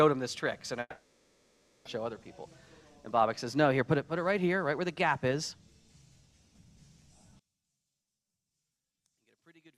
showed him this trick. So now show other people. And Babak says, no, here, put it, put it right here, right where the gap is. You get a pretty good